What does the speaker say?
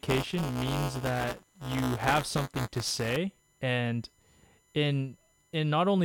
communication means that you have something to say, and in in not only